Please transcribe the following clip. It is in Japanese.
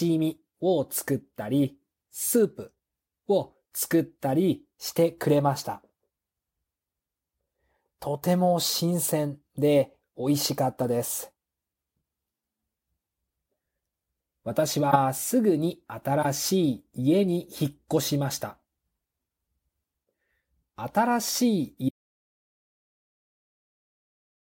身を作ったり、スープを作ったりしてくれました。とても新鮮で美味しかったです。私はすぐに新しい家に引っ越しました。新しい家